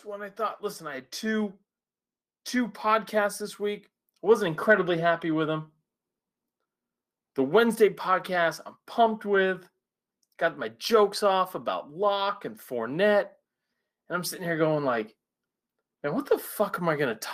when I thought, listen, I had two two podcasts this week. I wasn't incredibly happy with them. The Wednesday podcast, I'm pumped with. Got my jokes off about Lock and Fournette. And I'm sitting here going like, man, what the fuck am I gonna